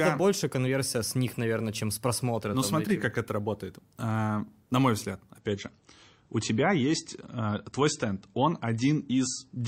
тебя... больше конверсия с них, наверное, чем с просмотра. Ну смотри, этих. как это работает. А, на мой взгляд, опять же, у тебя есть э, твой стенд, он один из